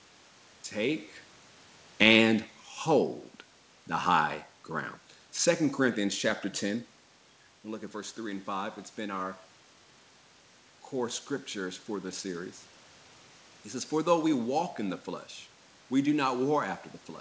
Take and hold the high ground. Second Corinthians chapter 10 look at verse 3 and 5. It's been our core scriptures for this series. He says, For though we walk in the flesh, we do not war after the